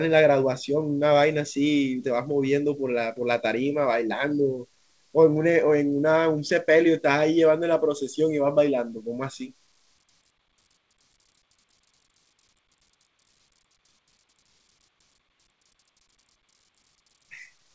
en la graduación, una vaina así, y te vas moviendo por la, por la tarima, bailando, o en, una, o en una, un sepelio, estás ahí llevando la procesión y vas bailando, ¿cómo así?